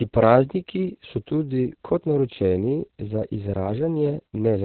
prazniki so tudi kot naročeni za izražanje